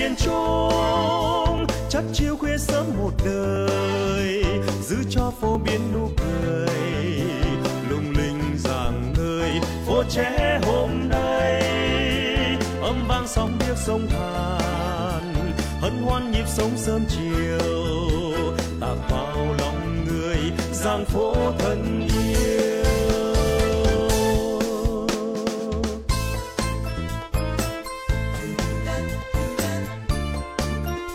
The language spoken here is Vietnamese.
miền trung chiều khuya sớm một đời giữ cho phố biến nụ cười lung linh rạng ngời phố trẻ hôm nay âm vang sóng biếc sông hàn hân hoan nhịp sống sớm chiều tạc vào lòng người giang phố thân yêu